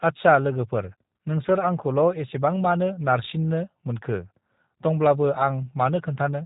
आच्सा लोगोफोर नोंसोर आंखौल एसेबां मानो नारसिन्नो मोनखो दंब्लाबो आं मानो खोन्थानो